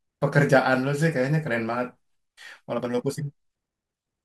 pekerjaan lu sih, kayaknya keren banget. Walaupun lu pusing.